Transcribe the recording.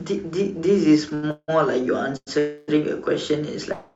this this this is more like you're answering a question